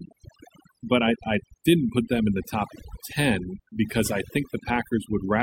but I, I didn't put them in the top 10 because I think the Packers would rather